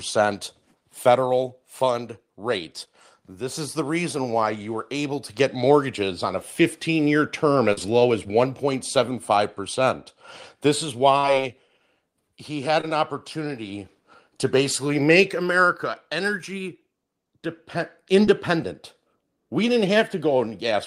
federal fund rate. This is the reason why you were able to get mortgages on a 15 year term as low as 1.75%. This is why he had an opportunity to basically make America energy depend- independent we didn't have to go and ask